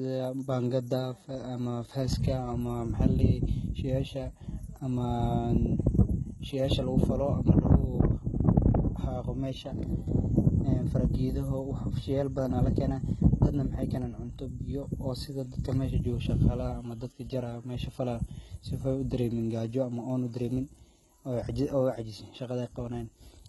sidoo baangadan ama feeska ama maxalli shiyeeya ama shiyeeyaa shal u falo ama laguu xaq u maysha faragiidahu sheel badana lakeena dad namey kena cunto biyo oo sida dadka meesho shaqal ama dadka jara may shafa si ula dareemin gaajo ama oon u dareemin. Wixii cajiis wa cajiis shaqaday qowwan.